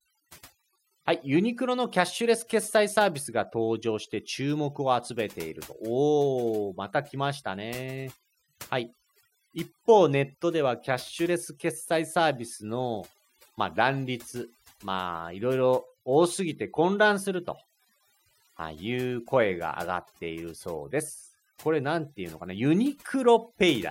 はい、ユニクロのキャッシュレス決済サービスが登場して注目を集めていると。おー、また来ましたね。はい。一方、ネットではキャッシュレス決済サービスの、まあ、乱立、まあ、いろいろ多すぎて混乱すると。はい、いう声が上がっているそうです。これなんていうのかなユニクロペイだ